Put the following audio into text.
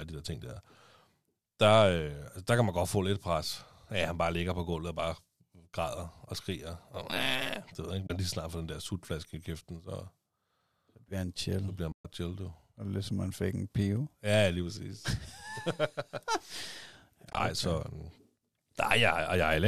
og de der ting der. Der, øh, der kan man godt få lidt pres. Ja, han bare ligger på gulvet og bare græder og skriger. Og, øh, det ved jeg ikke, men lige snart for den der sutflaske i kæften, så, så bliver han chill. Så bliver han chill, du. Og lidt som han fik en pive. Ja, lige præcis. Nej, okay. så Nej, jeg, og jeg er heller